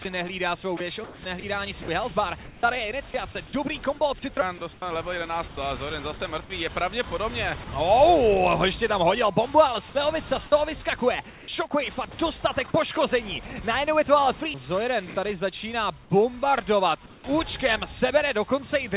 si nehlídá svou věž, on si nehlídá ani svůj health bar. Tady je iniciace, dobrý kombo od Citron. Dostane level 11, Zorin zase mrtvý, je pravděpodobně. Oh, ještě tam hodil bombu, ale Sleovica z toho vyskakuje. Shockwave a dostatek poškození. Najednou je to ale free. Zorin tady začíná bombardovat. Účkem sebere dokonce i